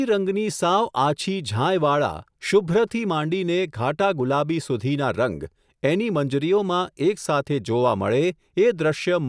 રંગની સાવ આછી ઝાંયવાળા, શુભ્રથી માંડીને ઘાટા ગુલાબી સુધીના રંગ, એની મંજરીઓમાં એકસાથે જોવા મળે એ દ્રશ્ય